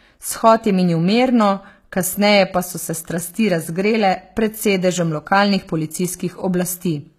Shod je minil mirno, kasneje pa so se strasti razgrele pred sedežem lokalnih policijskih oblasti.